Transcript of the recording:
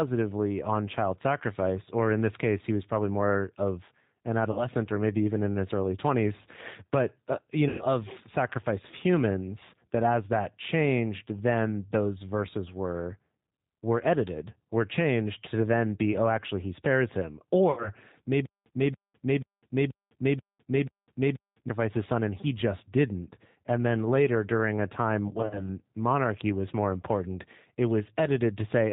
positively on child sacrifice or in this case he was probably more of an adolescent or maybe even in his early 20s but uh, you of sacrifice of humans that as that changed then those verses were were edited, were changed to then be, oh, actually, he spares him. Or maybe sacrifice his son and he just didn't. And then later, during a time when monarchy was more important, it was edited to say,